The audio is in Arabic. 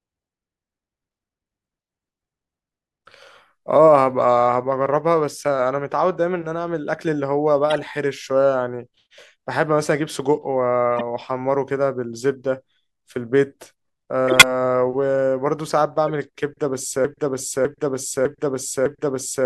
اه هبقى هبقى اجربها بس انا متعود دايما ان انا اعمل الاكل اللي هو بقى الحرش شويه يعني بحب مثلا اجيب سجق و- واحمره كده بالزبدة في البيت أه وبرضه ساعات بعمل الكبدة بس